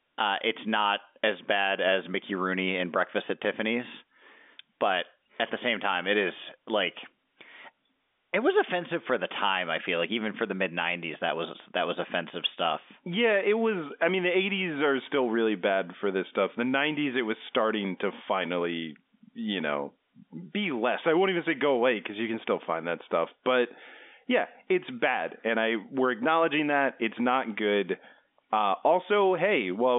Uh, it's not as bad as Mickey Rooney in Breakfast at Tiffany's, but at the same time, it is like it was offensive for the time. I feel like even for the mid '90s, that was that was offensive stuff. Yeah, it was. I mean, the '80s are still really bad for this stuff. The '90s, it was starting to finally, you know, be less. I won't even say go away because you can still find that stuff, but yeah, it's bad, and I we're acknowledging that it's not good. Uh, also, hey, while